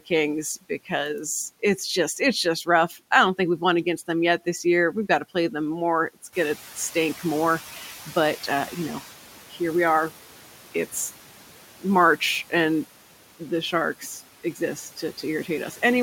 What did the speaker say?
Kings because it's just it's just rough. I don't think we've won against them yet this year. We've got to play them more. It's gonna stink more, but uh, you know, here we are. It's March and the Sharks exist to, to irritate us.